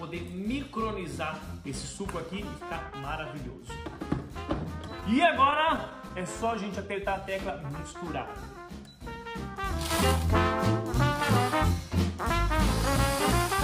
poder micronizar esse suco aqui e ficar maravilhoso. E agora é só a gente apertar a tecla misturar.